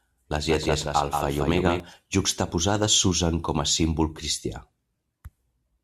Les lletres Alfa i Omega juxtaposades s'usen com a símbol cristià.